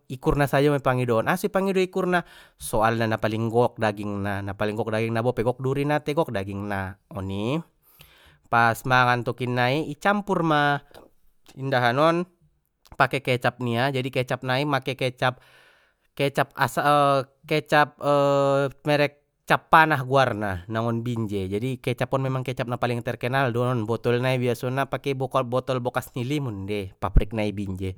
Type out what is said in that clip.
ikurna sajo pangidoon aso ipangido ikurna soalna na paling gok dagingna na paling gok dagingna bope gok durina tai gok dagingna oni, pas mangan tokinnai i campur ma indahan on pake kecap nia jadi kecap nai make kecap, kecap kecap merek cap panah goarna nangon binjai jadi kecap on memang kecap na paling terkenal do on botol nai biasana pake botol bokas ni limun dei pabrik na i binje.